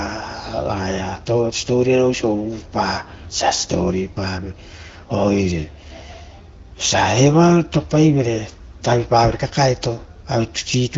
siposipoana osia uvupa osia siposipo paive. Oire vosa evoa toupaivere ra oisio purave kakaeto aue situe